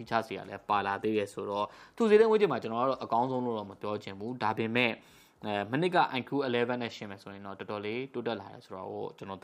features တွေကလည်းပါလာသေးတယ်ဆိုတော့သူစီတဲ့ဝိကျင်မှာကျွန်တော်ကတော့အကောင်းဆုံးလို့တော့မပြောချင်ဘူးဒါပေမဲ့အဲမနစ်က IQ 11နဲ့ရှင်မယ်ဆိုရင်တော့တော်တော်လေးတိုးတက်လာတယ်ဆိုတော့ကျွန်တော်သ